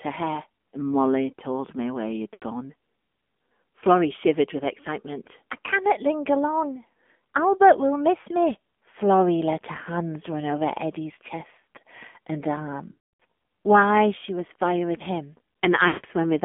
her hair, and Molly told me where he had gone. Florrie shivered with excitement. I cannot linger long. Albert will miss me. Florrie let her hands run over Eddie's chest and arms. Why she was fire with him and I when with